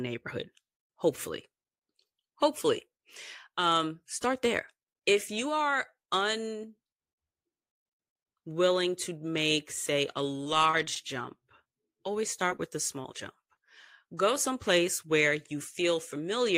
neighborhood. Hopefully. Hopefully. Um, start there. If you are unwilling to make, say, a large jump, always start with the small jump. Go someplace where you feel familiar